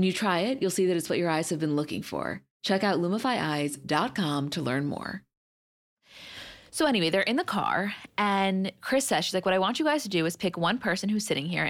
you try it, you'll see that it's what your eyes have been looking for. Check out lumifyeyes.com to learn more. So, anyway, they're in the car, and Kris says, She's like, What I want you guys to do is pick one person who's sitting here